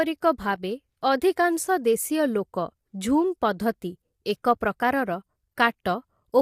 ଭାବେ, ଅଧିକାଂଶ ଦେଶୀୟ ଲୋକ ଝୁମ୍‌ ପଦ୍ଧତି, ଏକ ପ୍ରକାରର 'କାଟ ଓ